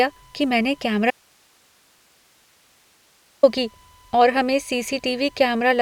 कि मैंने कैमरा होगी और हमें C C T V camera